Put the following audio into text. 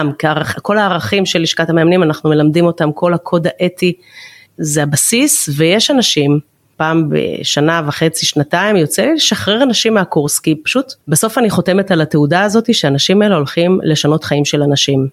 כערך, כל הערכים של לשכת המאמנים אנחנו מלמדים אותם, כל הקוד האתי זה הבסיס ויש אנשים פעם בשנה וחצי, שנתיים, יוצא לי לשחרר אנשים מהקורס, כי פשוט בסוף אני חותמת על התעודה הזאת שהאנשים האלה הולכים לשנות חיים של אנשים.